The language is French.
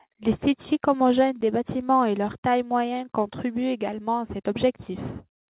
L'esthétique homogène des bâtiments et leur taille moyenne contribuent également à cet objectif.